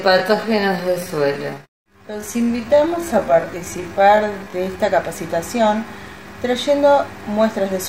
patógenos de suelo. Los invitamos a participar de esta capacitación trayendo muestras de